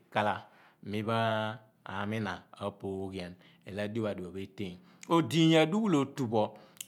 ikalah mi ma mina apooghan elo adio pho adiphe pho etean odiiny adughul otupho,